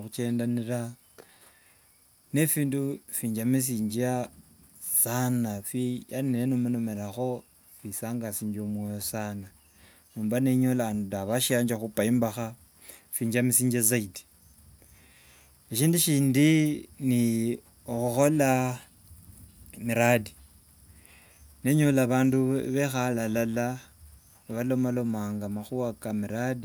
khuchenderana ne- bindu vinjamishinja sana bi- enomanomerakho bisangasinga mwoyo sana. Emba ninyolane naabasie khupa imbakha binjamishinja zaidi. Esindu sindio ni khukhola miradi, ne- nyola bandu ni- bekhale alala balomalomanga makhua ka miradi